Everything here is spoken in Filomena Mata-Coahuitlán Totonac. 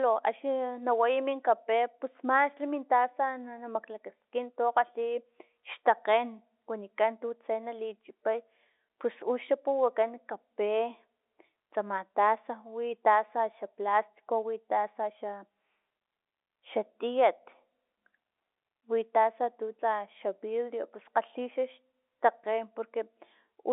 axni naway min kape pus manxa mintasa na namaklakaskin to kgalhi xtakgen wanikantu tse lichipay pus uxa puwakan kape tsama taza, wi taza xa plastic. o wi taza xa- xa tiat, wi taza untu tsa xa vidrio, pus kgalhi xa xtakgen porque